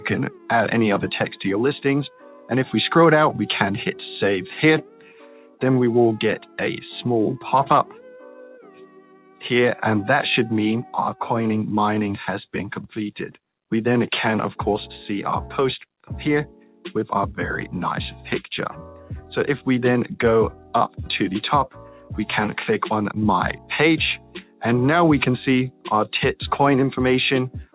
can add any other text to your listings and if we scroll down, we can hit save here. Then we will get a small pop-up here, and that should mean our coining mining has been completed. We then can, of course, see our post here with our very nice picture. So if we then go up to the top, we can click on my page and now we can see our tips coin information.